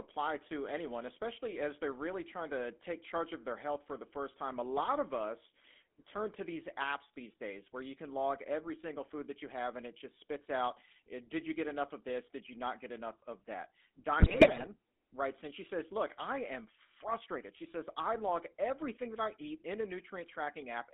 apply to anyone, especially as they're really trying to take charge of their health for the first time. A lot of us turn to these apps these days where you can log every single food that you have and it just spits out eh, did you get enough of this? Did you not get enough of that? Diane writes and she says, Look, I am frustrated. She says, I log everything that I eat in a nutrient tracking app